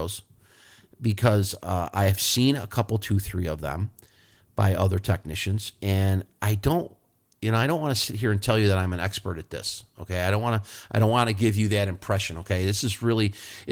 because uh, I have seen a couple, two, three of them by other technicians, and I don't you know, I don't want to sit here and tell you that I'm an expert at this. Okay, I don't want to. I don't want to give you that impression. Okay, this is really